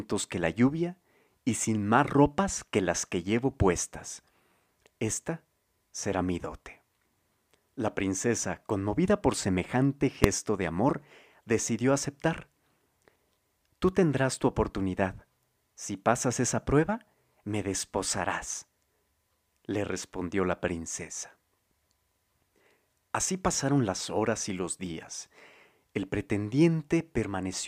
que la lluvia y sin más ropas que las que llevo puestas. Esta será mi dote. La princesa, conmovida por semejante gesto de amor, decidió aceptar. Tú tendrás tu oportunidad. Si pasas esa prueba, me desposarás, le respondió la princesa. Así pasaron las horas y los días. El pretendiente permaneció